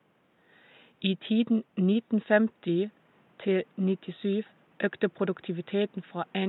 I tiden 1950 - 97 økte produktiviteten fra